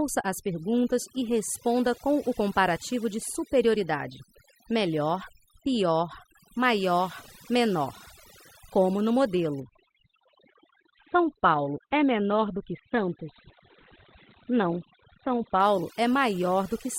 Ouça as perguntas e responda com o comparativo de superioridade: melhor, pior, maior, menor. Como no modelo. São Paulo é menor do que Santos? Não, São Paulo é maior do que